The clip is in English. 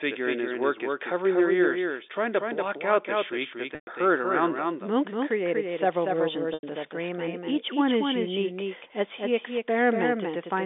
The figure in his work is covering their ears, trying to block out the shriek that they heard around them. Munch created several versions the scream, and each one is unique as he experimented to find